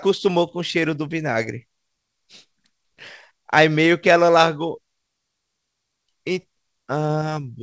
acostumou com o cheiro do vinagre. Aí meio que ela largou. E- Ah,